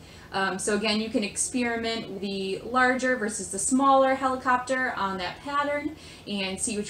Um, so again, you can experiment the larger versus the smaller helicopter on that pattern and see which